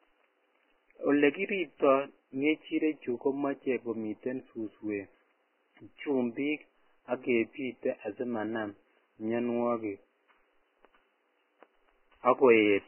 olekiribto ng'echirechu komoche komiten suswek, chumbik ak kebite asimanam mionwokik ak koet